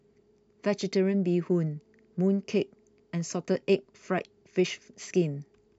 Vegetarian Bee Hoon Mooncake and Salted Egg Fried Fish Skin